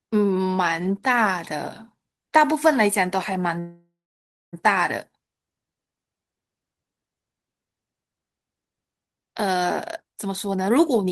嗯，蛮大的，大部分来讲都还蛮大的。呃，怎么说呢？如果你